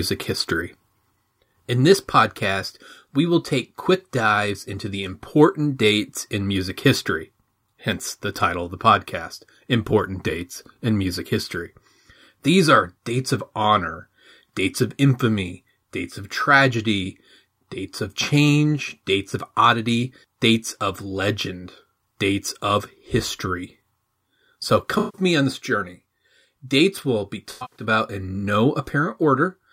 Music History. In this podcast, we will take quick dives into the important dates in music history, hence the title of the podcast Important Dates in Music History. These are dates of honor, dates of infamy, dates of tragedy, dates of change, dates of oddity, dates of legend, dates of history. So come me on this journey. Dates will be talked about in no apparent order,